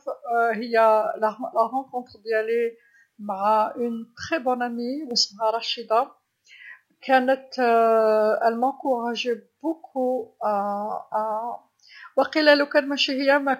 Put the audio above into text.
هي ملاقيا تاعي مع صديقه عزيزه عليا بزاف واسمها رشيده، كانت تشجعني بزاف وقيلا لوكان مشي هي